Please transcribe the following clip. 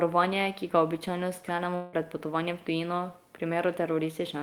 Zavarovanje, ki ga običajno sklenemo pred potovanjem v tujino, v primeru terorističnega